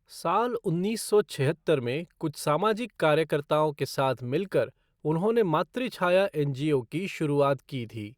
साल उन्नीस सौ छिहत्तर में कुछ सामाजिक कार्यकर्ताओं के साथ मिलकर उन्होंने मातृछाया एनजीओ की शुरुआत की थी।